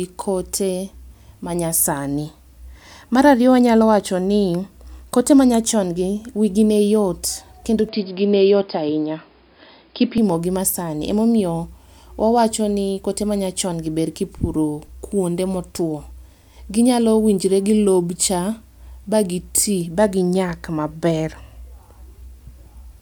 kote manyasani. Marario wanyal wacho ni kote manyachongi wigi neyot kendo tijgi neyot ainya kipimo gi masani, emomio wawacho ni kote machongi ber kipuro kuonde motuo. Ginyalo winjre gi lobcha bagitii baginyak maber.